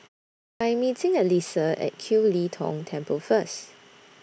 I'm meeting Elisa At Kiew Lee Tong Temple First